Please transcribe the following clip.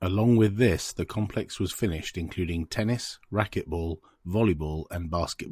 Along with this, the complex was finished including tennis, racquetball, volleyball, and basketball